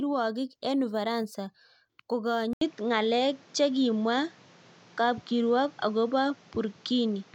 kirwogik eng ufaransa kokanyiit ng'aleek chekimwaa kapkirwok akoboo Burkini